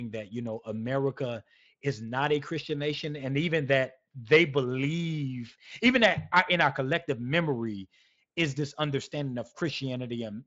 that you know America is not a Christian nation, and even that they believe, even that in our collective memory, is this understanding of Christianity and